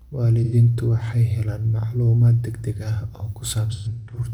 Waalidiintu waxay helaan macluumaad degdeg ah oo ku saabsan carruurta.